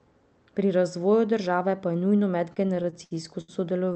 Pri razvoju države pa je nujno medgeneracijsko